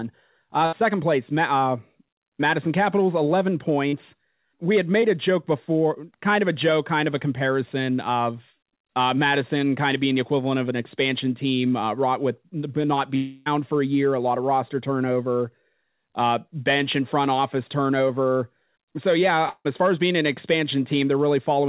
Uh, second place, Ma- Madison Capitals, 11 points. We had made a joke before, kind of a joke, kind of a comparison of uh, Madison kind of being the equivalent of an expansion team, uh, with not around for a year, a lot of roster turnover, uh, bench and front office turnover. So yeah, as far as being an expansion team, they're really following